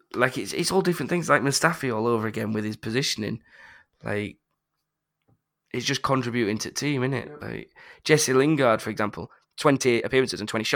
like it's it's all different things like Mustafi all over again with his positioning. Like it's just contributing to team, isn't it? Yeah. Like Jesse Lingard, for example, twenty appearances and twenty